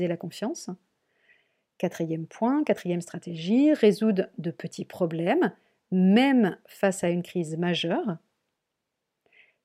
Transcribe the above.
la confiance. Quatrième point, quatrième stratégie, résoudre de petits problèmes, même face à une crise majeure.